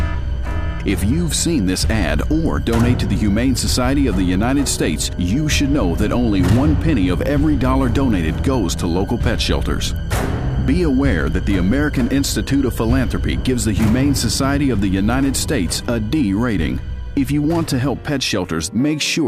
If you've seen this ad or donate to the Humane Society of the United States, you should know that only one penny of every dollar donated goes to local pet shelters. Be aware that the American Institute of Philanthropy gives the Humane Society of the United States a D rating. If you want to help pet shelters, make sure